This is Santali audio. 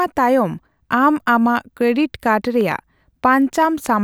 ᱱᱚᱣᱟᱛᱟᱭᱚᱢ ᱟᱢ ᱟᱢᱟᱜ ᱠᱨᱮᱰᱤᱴ ᱠᱟᱨᱰ ᱨᱮᱭᱟᱜ ᱯᱟᱸᱧᱪᱟᱢ